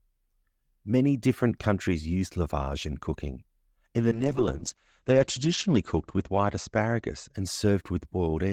Many different countries use lavage in cooking. In the Netherlands, they are traditionally cooked with white asparagus and served with boiled